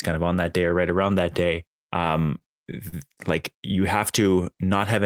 kind of on that day or right around that day. Um, like you have to not have